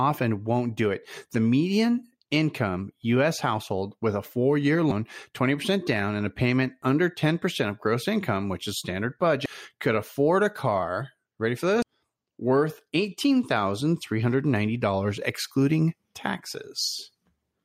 often won't do it. The median income U.S. household with a four year loan, 20% down, and a payment under 10% of gross income, which is standard budget, could afford a car. Ready for this? Worth $18,390, excluding taxes.